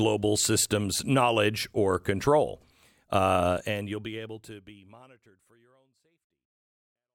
global system's knowledge or control. Uh, and you'll be able to be monitored for your own safety at